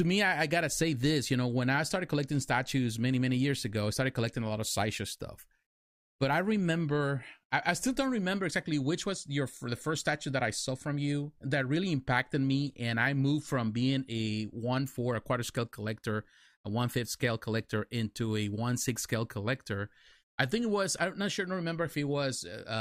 to me, I, I, gotta say this, you know, when I started collecting statues many, many years ago, I started collecting a lot of Sideshow stuff but I remember I, I, still don't remember exactly which was your the first statue that I saw from you that really impacted me, and I moved from being a one four a quarter scale collector, a one fifth scale collector into a one six scale collector. I think it was I'm not sure I don't remember if it was uh,